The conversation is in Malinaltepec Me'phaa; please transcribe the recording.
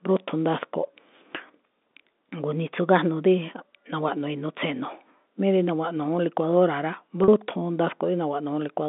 mbrúthun ndasko̱ꞌ gunitsu gájnuu dí nawaꞌno̱ inuu tse̱no̱, mí dí nawaꞌno̱ awúun licuadora rá, mbrúthun ndasko̱ꞌ dí nawaꞌno̱ awúun